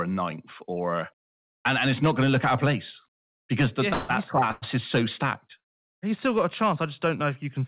a ninth or, and, and it's not going to look out of place because the, yeah, that class is so stacked. He's still got a chance. I just don't know if you can